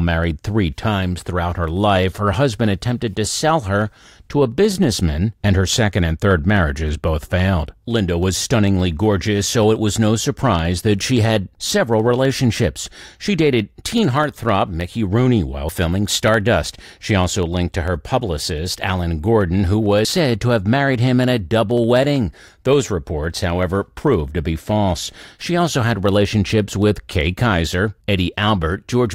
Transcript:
married three times throughout her life. Her husband attempted to sell her to a businessman, and her second and third marriages both failed. Linda was stunningly gorgeous, so it was no surprise that she had several relationships. She dated teen heartthrob Mickey Rooney while filming Stardust. She also linked to her publicist, Alan Gordon, who was said to have married him in a double wedding. Those reports, however, proved to be false. She also had relationships with Kay Kyser, Eddie Albert, George